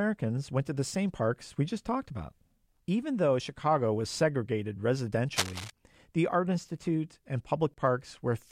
Americans went to the same parks we just talked about. Even though Chicago was segregated residentially, the Art Institute and public parks were